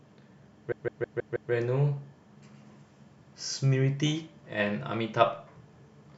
Renu Smriti and Amitabh